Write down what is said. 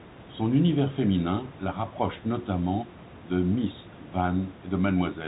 Son univers féminin la rapproche notamment de Miss Van et de Mademoiselle